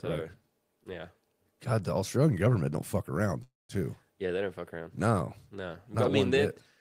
so, right. Yeah. God, the Australian government don't fuck around too. Yeah, they don't fuck around. No, no. But, I mean, one they're, bit.